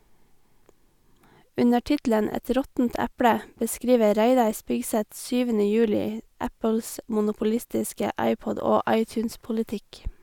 Under tittelen "Et råttent eple" beskriver Reidar Spigseth 7. juli Apples monopolistiske iPod- og iTunes-politikk.